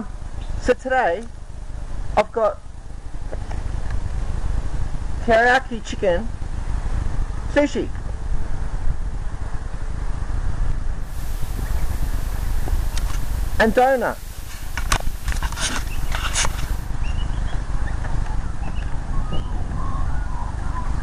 so today I've got teriyaki chicken sushi. And donuts.